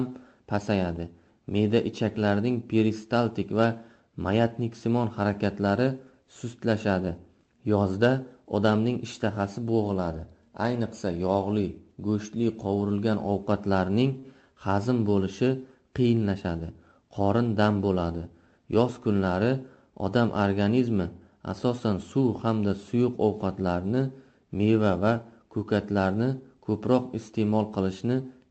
pasayadi me'da ichaklarining peristaltik va mayatniksimon harakatlari sustlashadi yozda odamning ishtahasi bo'g'iladi ayniqsa yog'li go'shtli qovurilgan ovqatlarning hazm bo'lishi qiyinlashadi qorin dam bo'ladi yoz kunlari odam organizmi asosan suv hamda suyuq ovqatlarni meva va ko'katlarni ko'proq iste'mol qilishni